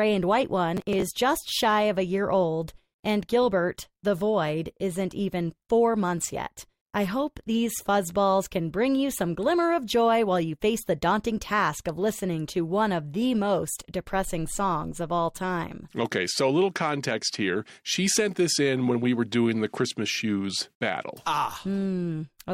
and white one, is just shy of a year old, and Gilbert, the void, isn't even four months yet. I hope these fuzzballs can bring you some glimmer of joy while you face the daunting task of listening to one of the most depressing songs of all time. Okay, so a little context here. She sent this in when we were doing the Christmas shoes battle. Ah. Hmm.